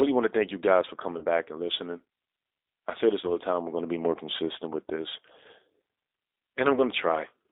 really want to thank you guys for coming back and listening. I say this the time. I'm going to be more consistent with this, and I'm going to try.